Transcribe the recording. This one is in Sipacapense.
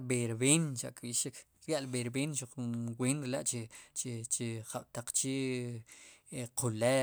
b'erb'een cha' kb'i'xik b'erb'en xuq ween rela' chi chi jab'taq che qulaaj